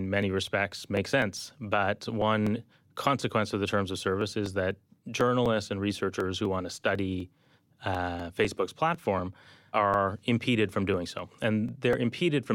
many respects, make sense. But one consequence of the terms of service is that journalists and researchers who want to study uh, Facebook's platform are impeded from doing so. And they're impeded from